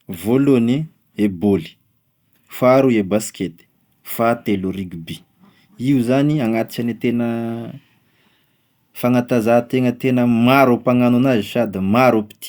voalohany e bôly, faharoy e baskety, fahatelo rugby, io zany agnatisany tena fagnatanzahatena tena maro e mpagnano an'azy sady maro mpitia